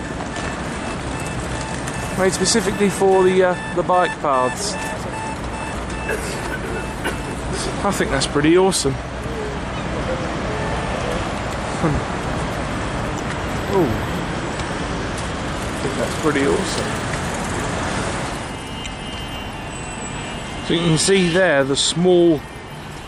made specifically for the, uh, the bike paths. I think that's pretty awesome. Oh, I think that's pretty awesome. So you can see there the small